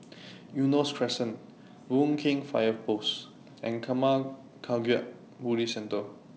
Eunos Crescent Boon Keng Fire Post and Karma Kagyud Buddhist Centre